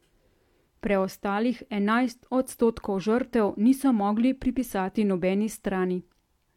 Preostalih enajst odstotkov žrtev niso mogli pripisati nobeni strani.